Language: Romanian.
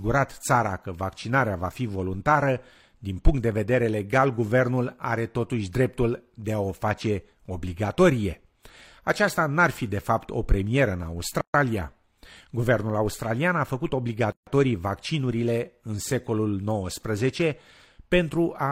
asigurat țara că vaccinarea va fi voluntară, din punct de vedere legal, guvernul are totuși dreptul de a o face obligatorie. Aceasta n-ar fi de fapt o premieră în Australia. Guvernul australian a făcut obligatorii vaccinurile în secolul XIX, pentru a